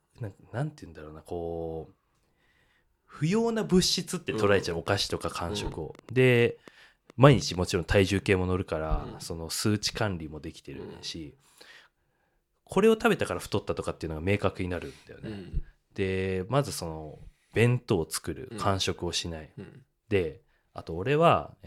なんて言うんだろうなこう不要な物質って捉えちゃう、うん、お菓子とか感触を、うん、で毎日もちろん体重計も乗るから、うん、その数値管理もできてるし、これを食べたから太ったとかっていうのが明確になるんだよね、でまずその弁当を作る完食をしない、であと俺はや